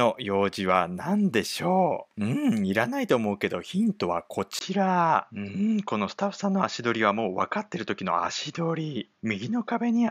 の用事は何でしょううん、いらないと思うけどヒントはこちら。うん、このスタッフさんの足取りはもう分かってる時の足取り。右の壁に